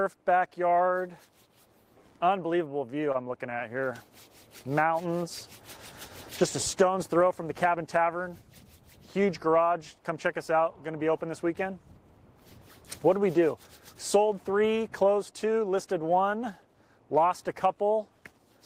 turf backyard. Unbelievable view I'm looking at here. Mountains, just a stone's throw from the Cabin Tavern. Huge garage. Come check us out. gonna be open this weekend. What do we do? Sold three, closed two, listed one, lost a couple.